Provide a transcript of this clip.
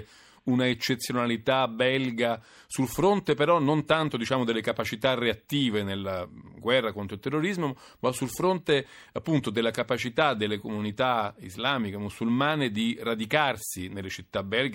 una eccezionalità belga sul fronte però non tanto diciamo, delle capacità reattive nella guerra contro il terrorismo, ma sul fronte appunto della capacità delle comunità islamiche musulmane di radicarsi nelle città belghe,